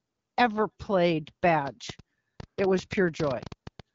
ever played Badge, it was pure joy.